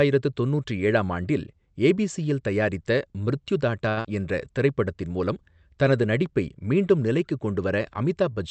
தொள்ளாயிரத்து தொண்ணூற்று ஏழாம் ஆண்டில், ஏபிசிஎல் தயாரித்த மிருத்யுதாட்டா என்ற திரைப்படத்தின் மூலம் தனது நடிப்பை மீண்டும் நிலைக்குக் கொண்டு வர அமிதாப்